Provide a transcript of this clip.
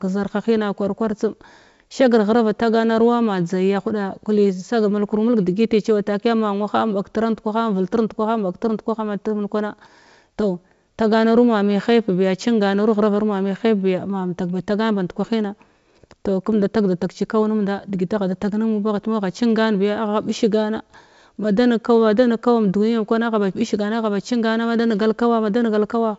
zarha hena kwar kwar tsum dhagr ghrava taganaruwa ma dzayya huda kəli-sag-mulkuru mulg degiti ci wata ma nwaha am batra ndakwaha am veltir ndkwaha ma ɓagtr ndkwaha tumul kwana toh taganaru ma me haip biya cinganaru ghvavaru mame haip biya ma mtak ba tagan abnd kwahina toh kəmda tagda tagci jau nemnda degita agha fa tag nen bagha cingan biya agha ɓisha gana made neg kawada neg kawa am duiyin kwana agha ba ɓisha gana agha ba cingana ma dal negal kawa mada negal kawa